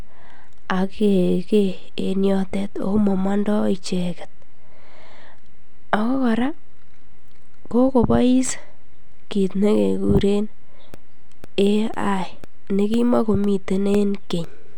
ak kekee en yotet ako momondoi icheket, ako kora kokobois kiit ne kekuren artificial insemination ne kimokomiten en keny.